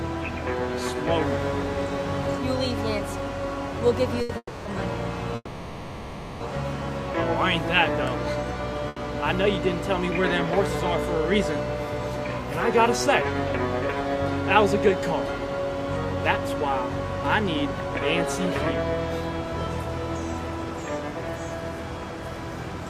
Slowly. We'll give you the money. Oh, ain't that dumb. I know you didn't tell me where them horses are for a reason. And I gotta say, that was a good call. That's why I need Yancey here.